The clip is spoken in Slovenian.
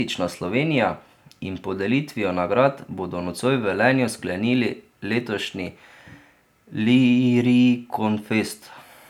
Slovenija in podelitvijo nagrad bodo nocoj v Velenju sklenili letošnji Lirikonfest.